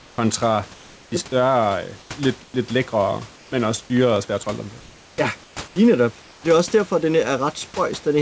kontra de større, øh, lidt, lidt lækre, men også dyre og svære trolddombøger. Ja, lige netop. Det er også derfor, at den er ret spøjs, den